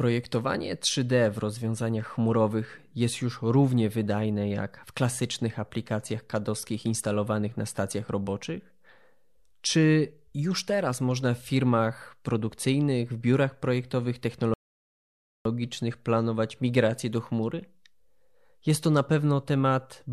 projektowanie 3D w rozwiązaniach chmurowych jest już równie wydajne jak w klasycznych aplikacjach kadowskich instalowanych na stacjach roboczych? Czy już teraz można w firmach produkcyjnych, w biurach projektowych, technologicznych planować migrację do chmury? Jest to na pewno temat